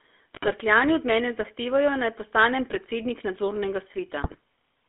Cerkljani od mene zahtevajo, naj postanem predsednik nadzornega sveta.